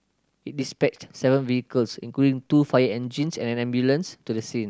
it dispatched seven vehicles including two fire engines and an ambulance to the scene